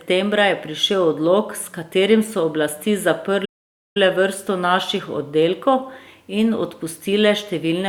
septembra je prišel odlok, s katerim so oblasti zaprle vrsto naših oddelkov in odpustile številne